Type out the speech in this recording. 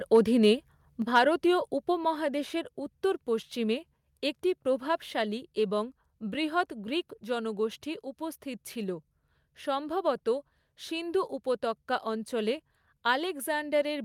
অধীনে, ভারতীয় উপমহাদেশের উত্তর পশ্চিমে, একটি প্রভাবশালী এবং বৃহৎ গ্রীক জনগোষ্ঠী উপস্থিত ছিল, সম্ভবত সিন্ধু উপত্যকা অঞ্চলে আলেকজান্ডারের